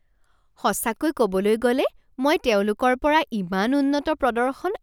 সঁচাকৈ ক'বলৈ গ'লে মই তেওঁলোকৰ পৰা ইমান উন্নত প্ৰদৰ্শন